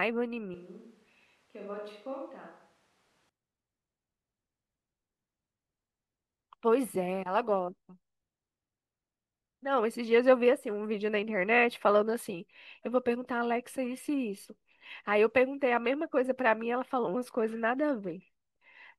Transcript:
raiva em mim que eu vou te contar. Pois é, ela gosta. Não, esses dias eu vi assim um vídeo na internet falando assim: eu vou perguntar a Alexa isso e isso. Aí eu perguntei a mesma coisa pra mim, ela falou umas coisas nada a ver.